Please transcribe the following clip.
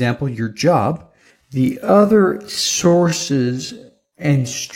example, your job, the other sources and